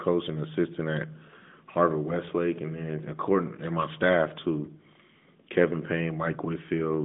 coach and assistant at Harvard Westlake, and then according and my staff to Kevin Payne, Mike Whitfield,